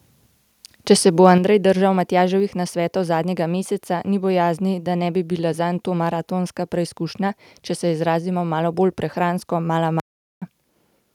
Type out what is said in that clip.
Če se bo Andrej držal Matjaževih nasvetov zadnjega meseca, ni bojazni, da ne bi bila zanj tudi maratonska preizkušnja, če se izrazimo malo bolj prehransko, mala